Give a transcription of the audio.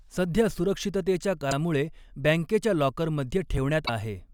सध्या सुरक्षिततेच्या कारणामुळे बँकेच्या लाॕकरमध्ये ठेवण्यात आहे.